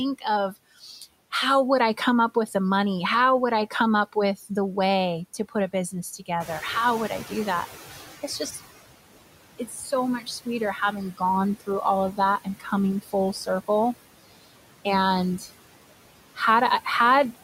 think of how would I come up with the money? How would I come up with the way to put a business together? How would I do that? It's just, it's so much sweeter having gone through all of that and coming full circle. And had I, had